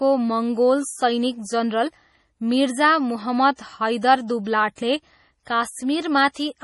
मङ्गोल सैनिक जनरल Mirza Muhammad Haidar दुब्लाटले काश्मीरमाथि